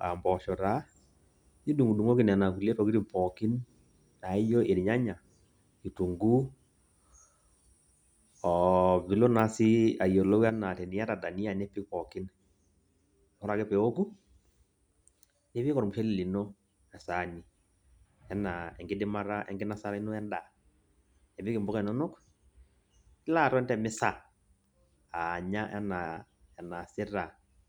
ah mpoosho taa, nidung'dung'oki nena kulie tokiting pookin, na ijo irnyanya, kitunkuu, opilo nasi ayiolou enaa teniata dania nipik pookin. Ore ake peoku, nipik ormushele lino esaani, enaa enkidimata enkinosata ino endaa. Nipik impuka inono, nilo aton temisa, aanya enaa enaasita